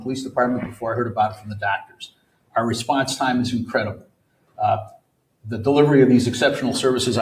police department before I heard about it from the doctors. Our response time is incredible. Uh, the delivery of these exceptional services, I